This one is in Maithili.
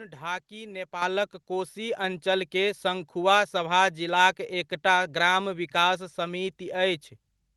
नुनढाकी नेपालक कोशी अञ्चलके सङ्खुवासभा जिलाक एकटा ग्राम विकास समिति अछि।